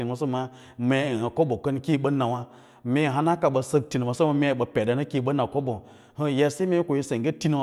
tinimssəma mee əə əə kobo kən ki yi ɓən nawâ mee hana ka ɓə sək tinima səma mee bə peɗenə ki yi ɓə na kobo edsiyi mee yi ko yi sengge tinima